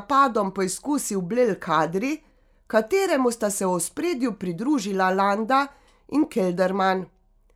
napadom poizkusil Blel Kadri, kateremu sta se v ospredju pridružila Landa in Kelderman.